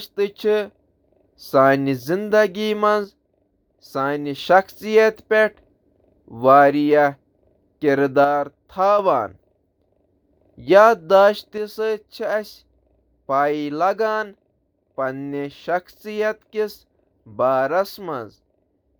چِھ سانہٕ عقائد، طرز عمل تہٕ احساس پانس متٲثر کٔرتھ سانہٕ شناختچ تشکیل دینس منٛز مرکزی کردار ادا